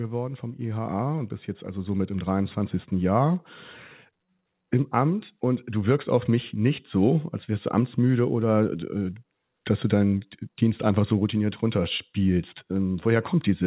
geworden vom IHA und bist jetzt also somit im 23. Jahr im Amt und du wirkst auf mich nicht so, als wärst du amtsmüde oder äh, dass du deinen Dienst einfach so routiniert runterspielst. Ähm, woher kommt diese